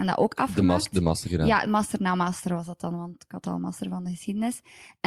en dat ook afgemaakt. De, master de master gedaan. Ja, master na master was dat dan, want ik had al master van de geschiedenis.